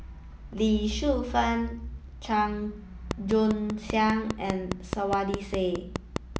Lee Shu Fen Chua Joon Siang and Saiedah Said